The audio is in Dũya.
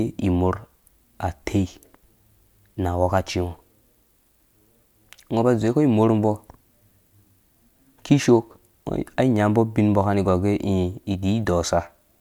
imorh a tei na wekacin gɔ ngɔ ba dzowe kɔ morh mbɔ kishoo ainya mbɛ ubin mbɔ kani i diosa